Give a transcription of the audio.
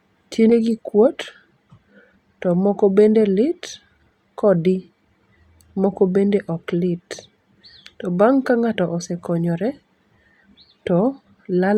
Tiendegi kuot, to moko bende lit kodi moko bende oklit, to bang' ka ng'ato osekonyore to lal